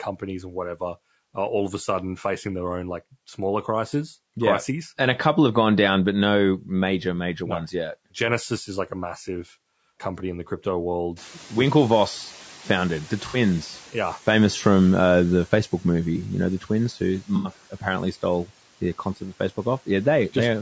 companies and whatever are all of a sudden facing their own like smaller crises, yeah. crises. And a couple have gone down, but no major, major no. ones yet. Genesis is like a massive company in the crypto world. Winklevoss founded the twins. Yeah. Famous from uh, the Facebook movie, you know, the twins who Mark apparently stole the concept of Facebook off. Yeah, they, just,